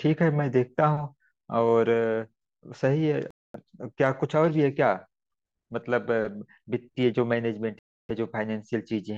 ठीक है मैं देखता हूँ और अ, सही है अ, क्या कुछ और भी है क्या मतलब अ, वित्तीय जो मैनेजमेंट है जो फाइनेंशियल चीजें